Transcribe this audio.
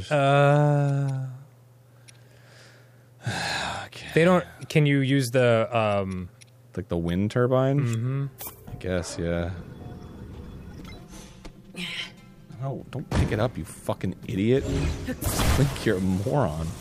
Uh. They don't. Can you use the um? Like the wind turbine. Mm-hmm. I guess yeah. No, don't pick it up, you fucking idiot. I think you're a moron.